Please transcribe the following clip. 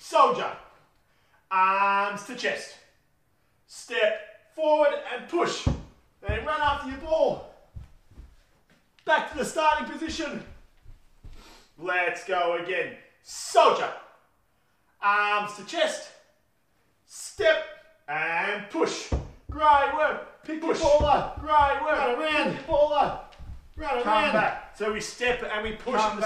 Soldier, arms to chest. Step forward and push. Then run after your ball. Back to the starting position. Let's go again. Soldier, arms to chest. Step and push. Great work pick your ball up, run around, come back. So we step and we push at the